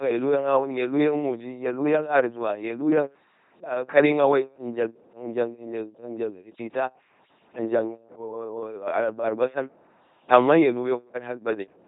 ya luyak Awun, ya luyak muji, ya luyak Arjuwa, ya luyak karain Awai jak jak jak chita, jak Arbasan tamman ya luyau adkak badai